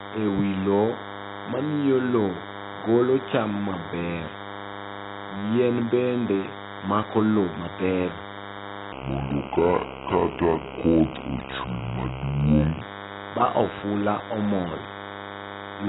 e wi loo mamiyo loo golo cham maber. Yien bende mako loo maber mondo ka kata koth ochwe maduong' ba ofula omol,